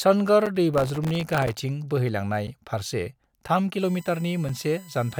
सनगढ़ा दैबाज्रुमनि गाहायथिं बोहैलांनाय फारसे 3 किल'मितारनि मोनसे जान्थायाव